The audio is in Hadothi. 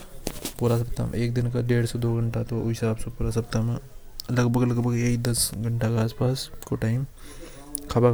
दूर से खतरा ए सुन